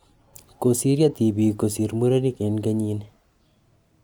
Kosiryo tipiik kosir murenik en kenyini